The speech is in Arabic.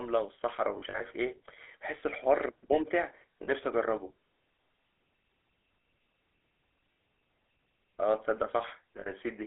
والصحراء ومش عارف ايه بحس الحوار ممتع ونفسي اجربه اه تصدق صح ده نسيت دي